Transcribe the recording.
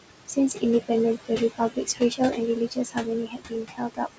since independence the republic's racial and religious harmony have been held up as A